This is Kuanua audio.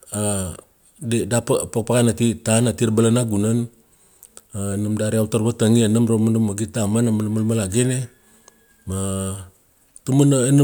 di, da pakapakana ti tana ati ra balanagunan. Nam dari iau tar vatang ia nam ra mana magit damana. A mana malmalagene, ma tauamana enena